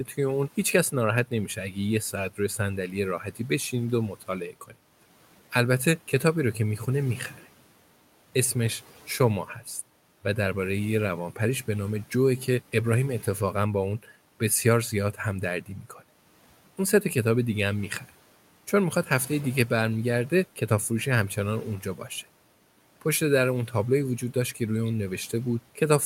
توی اون هیچکس ناراحت نمیشه اگه یه ساعت روی صندلی راحتی بشینید و مطالعه کنید. البته کتابی رو که میخونه میخره. اسمش شما هست و درباره یه روانپریش به نام جوه که ابراهیم اتفاقا با اون بسیار زیاد همدردی میکنه. اون سه تا کتاب دیگه هم میخره. چون میخواد هفته دیگه برمیگرده کتاب فروشی همچنان اونجا باشه. پشت در اون تابلوی وجود داشت که روی اون نوشته بود کتاب